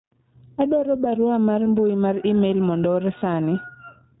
adwaro barua mar mbui mar email mondo oor sani